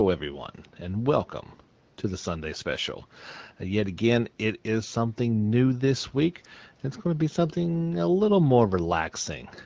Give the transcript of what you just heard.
everyone, and welcome to the Sunday special. Uh, yet again, it is something new this week. It's going to be something a little more relaxing